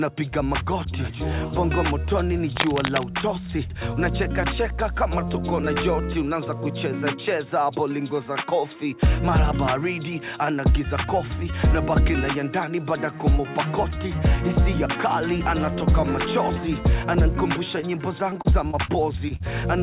unapiga magoti, bongo motoni, ni jua la utosi, unachekacheka kama tuko na joti, unaanza kucheza cheza hapo lingo za kofi, mara baridi anagiza kofi na baki na yandani ndani baada kumupa koti, hisia kali anatoka machozi, anankumbusha nyimbo zangu za mapozi,